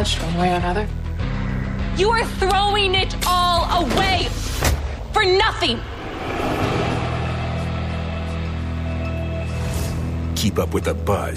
one way or another. You are throwing it all away for nothing. Keep up with the buzz